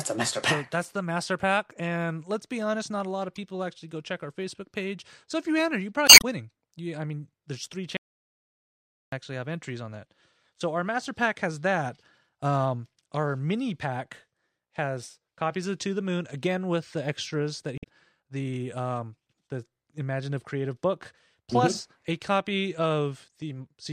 that's a master pack. So that's the master pack. And let's be honest, not a lot of people actually go check our Facebook page. So if you enter, you probably winning. You, I mean, there's three actually have entries on that. So our master pack has that. Um, our mini pack has copies of To the Moon again with the extras that the um, the imaginative creative book mm-hmm. plus mm-hmm. a copy of the